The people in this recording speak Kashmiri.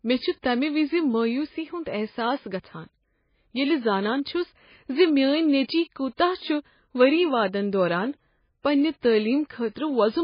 مےٚ چھ تمہ وز مایوسی ہُنٛد احساس گژھان ییٚلہ زانان چھُس ز میٲنۍ نیٚچوۍ كوتاہ چھُ ؤری وادن دوران پننہٕ تعلیم خٲطرٕ ووزُم